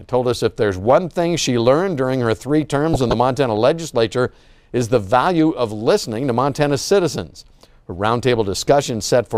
and told us if there's one thing she learned during her three terms in the Montana legislature is the value of listening to Montana citizens. Her roundtable discussion set for